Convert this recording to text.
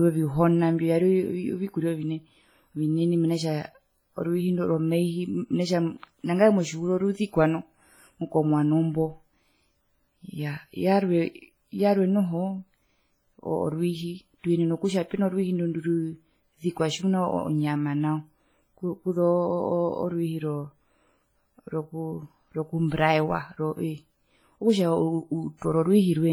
ovihona imbio vyari ovikuria ovinene mena kutjaa orwiihi ndo romaihi nangae motjihuro ruzikwa noho komwano mbo iyaa, yarwe yarwe noho orwiihi tuyenena kutja peno rwiihi ndwi nduzikwa tjinonyama nao kuzoo ooo orwiihi rokuu rokuu roku braaiewa ro ii okutja utoora orwiihi rwee